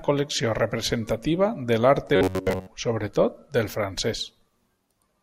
col·lecció representativa de l'art europeu, sobretot del francès.